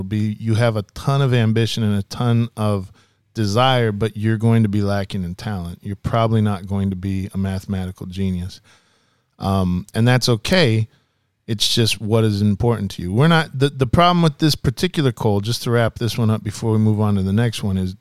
be you have a ton of ambition and a ton of desire, but you're going to be lacking in talent. You're probably not going to be a mathematical genius. Um, and that's okay. It's just what is important to you. We're not the, the problem with this particular call, just to wrap this one up before we move on to the next one, is